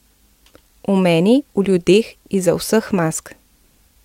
V meni, v ljudeh, izza vseh mask.